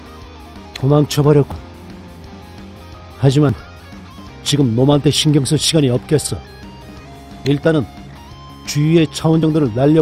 도망쳐버렸군. 하지만 지금 놈한테 신경 쓸 시간이 없겠어. 일단은 주위의 차원 정도를